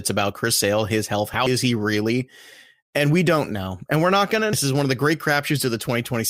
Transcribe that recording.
it's about Chris Sale, his health. How is he really? And we don't know, and we're not going to This is one of the great crapshoots of the 2020